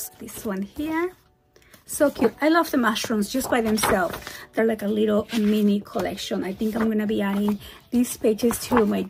This one here so cute i love the mushrooms just by themselves they're like a little mini collection i think i'm gonna be adding these pages to my